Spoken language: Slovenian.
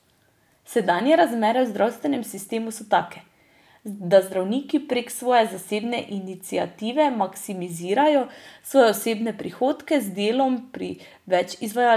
Sedanje razmere v zdravstvenem sistemu so take, da zdravniki prek svoje zasebne iniciative maksimizirajo svoje osebne prihodke z delom pri več